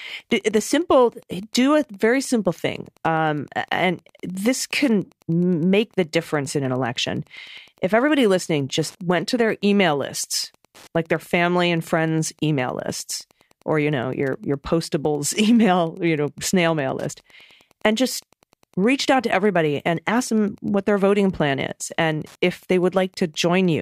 the simple, do a very simple thing. Um, and this can make the difference in an election. If everybody listening just went to their email lists, like their family and friends' email lists, or you know your your postables email you know snail mail list and just reached out to everybody and asked them what their voting plan is and if they would like to join you